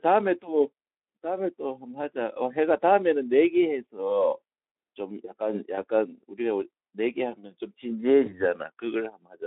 다음에 또, 다음에 또 한번 하자. 어, 해가 다음에는 내기해서 좀 약간, 약간 우리가 내기하면 좀 진지해지잖아. 그걸 한번